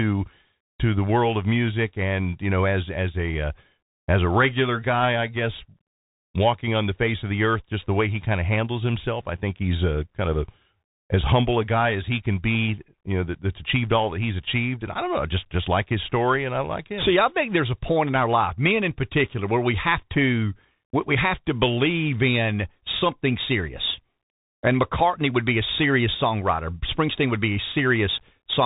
to to the world of music. And you know, as as a uh, as a regular guy, I guess walking on the face of the earth, just the way he kind of handles himself, I think he's a kind of a as humble a guy as he can be, you know, that, that's achieved all that he's achieved. And I don't know, just just like his story, and I like him. See, I think there's a point in our life, men in particular, where we have to we have to believe in something serious. And McCartney would be a serious songwriter. Springsteen would be a serious